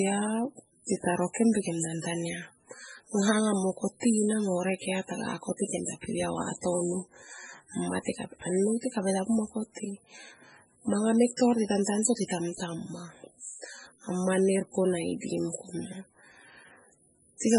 toya tita rokem per kem tamtayam. Ngha nga mo koti nama horek eya taga koti kemta pi uya vatono annou ti kabe ta pu mo koti manga me tor tita pu tanso per tita mungtua amma. Amma nir po naidi mungkomia ma tison